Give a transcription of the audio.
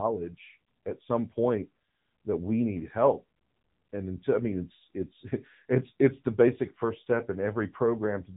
acknowledge at some point that we need help and until, I mean, it's it's it's it's the basic first step in every program to